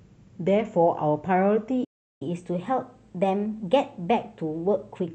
therefore our priority is to help them get back to work